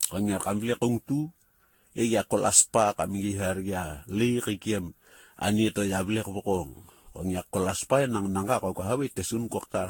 va ngior kam vle koungtu, he gia kol a spa kam gi her gia lei kaikiem anieto ya vle kvokong, ko ngiak kol a spa enang nanga ko kua havae tesgun kokta